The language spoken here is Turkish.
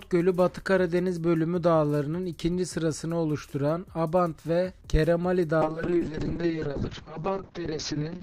Gölü Batı Karadeniz bölümü dağlarının ikinci sırasını oluşturan Abant ve Keremali dağları üzerinde yer alır. Abant deresinin